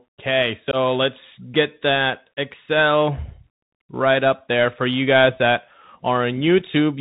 Okay, so let's get that Excel right up there for you guys that are on YouTube.